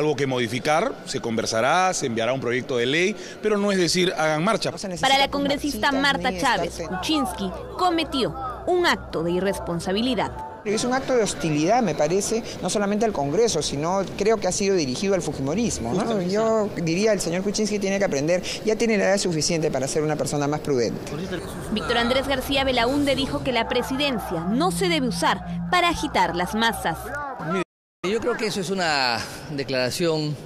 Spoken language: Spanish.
que modificar, se conversará, se enviará un proyecto de ley, pero no es decir hagan marcha. Para la congresista Marta Chávez, Kuczynski cometió un acto de irresponsabilidad. Es un acto de hostilidad, me parece, no solamente al Congreso, sino creo que ha sido dirigido al fujimorismo. Yo diría, el señor Kuczynski tiene que aprender, ya tiene la edad suficiente para ser una persona más prudente. Víctor Andrés García Belaunde dijo que la presidencia no se debe usar para agitar las masas. Mire, yo creo que eso es una declaración